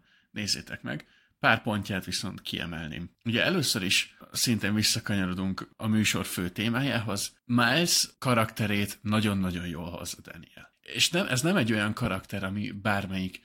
nézzétek meg, pár pontját viszont kiemelném. Ugye először is szintén visszakanyarodunk a műsor fő témájához. Miles karakterét nagyon-nagyon jól hozza Daniel. És nem, ez nem egy olyan karakter, ami bármelyik